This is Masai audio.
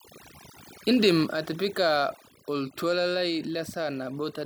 indim atipika oltuala lai lesaa nabo